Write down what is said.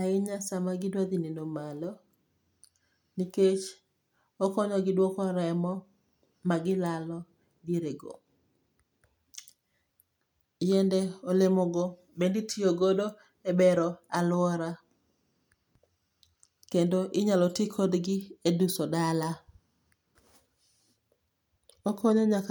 ahinya sama gidwa dhi neno malo, nikech okonyo gi dwoko remo magilalo diere go. Yiende olemogo bende itiyo godo e bero alwora. Kendo inyalo ti kodgi e duso dala. Okonyo nyaka